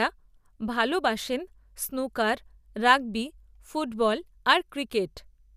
ভালবাসেন snooker, rugby, football, আর cricket